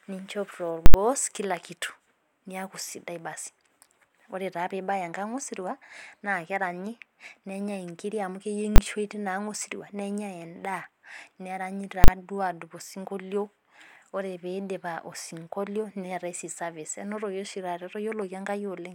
ninchop torgos Kila kitu. niaku sidai basi. oee taa pee ibaya enkang osirua naa keranyi. nenyae nkiri amu keyienhoshoi teina ang osirua. nenyae edaa. neranyo taaduo aadungu osinkolio. pre pee iidip osinkolio, neetae sii service enotoki oshi taata. etayioloki Enkai oleng.